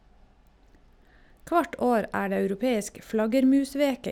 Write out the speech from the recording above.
Kvart år er det europeisk flaggermusveke